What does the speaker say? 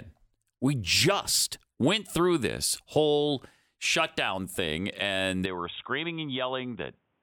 We just went through this whole shutdown thing, and they were screaming and yelling that